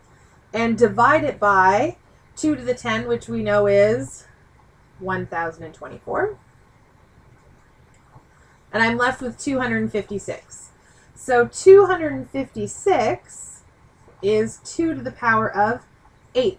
and divide it by 2 to the 10, which we know is 1,024. And I'm left with 256. So 256 is 2 to the power of 8.